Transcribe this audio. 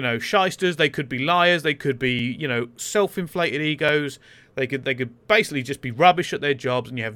know shysters they could be liars they could be you know self-inflated egos they could they could basically just be rubbish at their jobs and you have